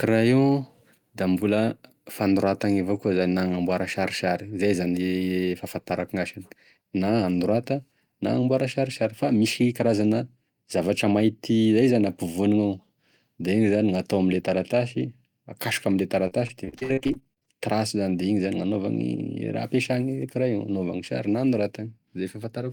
crayon da mbola fanoratagny avao koa zany na agnamboara sarisary zay zany e fahafantarako gn'asagny na anorata na anamboara sarisary, fa misy karazana zavatry mainty zay gn'ampivohany gnao da igny zany gnatao amle taratasy akasiky ame de miteraky trasy, zany de igny zany gnaovany e raha hampesa crayon agnaovany sary na agnoratagny zay fahafantarako